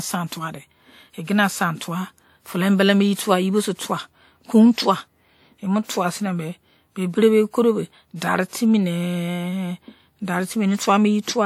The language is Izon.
tuwadei fulo embele mo yi bosei emotuwa kon tuwa, emotuwa seinebe bei okudo bei dari timi nei enituwa emiyibo seiyi tuwa